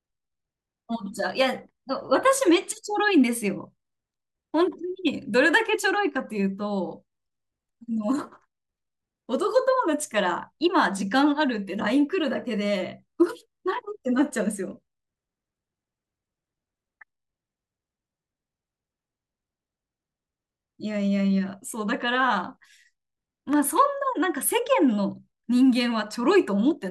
思っちゃう。いや、私めっちゃちょろいんですよ。本当に、どれだけちょろいかというと、あの、男友達から今時間あるって LINE 来るだけで、うわ何ってなっちゃうんですよ。いやいやいや、そうだから、まあそんな、なんか世間の人間はちょろいと思って